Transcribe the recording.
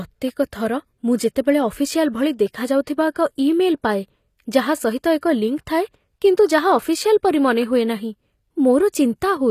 ପ୍ରତ୍ୟେକ ଥର ମୁଁ ଯେତେବେଳେ ଅଫିସିଆଲ୍ ଭଳି ଦେଖାଯାଉଥିବା ଏକ ଇମେଲ୍ ପାଏ, ଯାହା ସହିତ ଏକ ଲିଙ୍କ୍ ଥାଏ କିନ୍ତୁ ଯାହା ଅଫିସିଆଲ୍ ପରି ମନେହୁଏ ନାହିଁ, ମୋର ଚିନ୍ତା ହୁଏ।